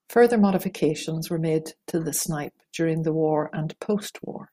Further modifications were made to the Snipe during the war and postwar.